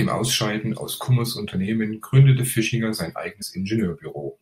dem Ausscheiden aus Kummers Unternehmen gründete Fischinger sein eigenes Ingenieurbüro.